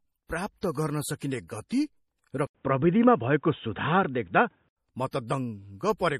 प्राप्त गर्न सकिने गति र प्रविधिमा भएको सुधार देख्दा म त दङ्ग